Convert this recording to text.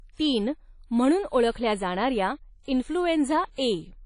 तीन म्हणून ओळखल्या जाणार्या इन्फ्लूएंझा ए.